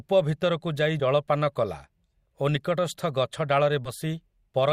କୂପ ଭିତରକୁ ଯାଇ ଜଳପାନ କଲା, ଓ ନିକଟସ୍ଥ ଗଛ ଡାଳରେ ବସି, ପର